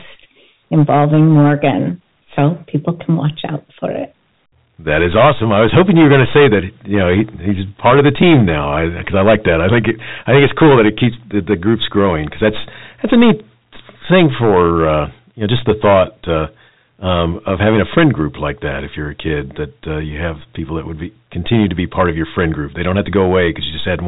involving Morgan. So people can watch out for it. That is awesome. I was hoping you were going to say that you know he, he's part of the team now because I, I, like that. I think it, I think it's cool that it keeps the, the group's growing because that's that's a neat thing for uh, you know just the thought uh, um, of having a friend group like that. If you're a kid, that uh, you have people that would be continue to be part of your friend group. They don't have to go away because you just had